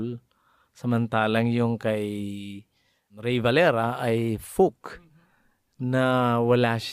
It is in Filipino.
samantalang yung kay Ray Valera ay folk na wala